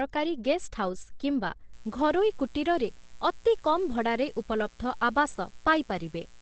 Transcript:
ସରକାରୀ ଗେଷ୍ଟହାଉସ୍ କିମ୍ବା ଘରୋଇ କୁଟୀରରେ ଅତି କମ୍ ଭଡ଼ାରେ ଉପଲବ୍ଧ ଆବାସ ପାଇପାରିବେ ।